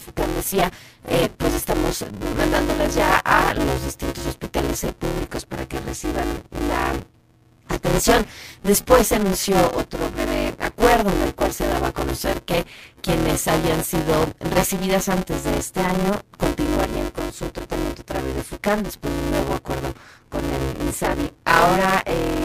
de FUCAM decía, eh, pues estamos mandándolas ya a los distintos distintos hospitales eh, públicos para que reciban la atención. Después se anunció otro breve acuerdo en el cual se daba a conocer que quienes habían sido recibidas antes de este año continuarían con su tratamiento a través de FUCAM después de un nuevo acuerdo con el INSABI. Ahora eh,